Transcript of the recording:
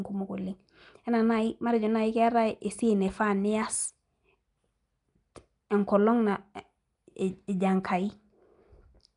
iyata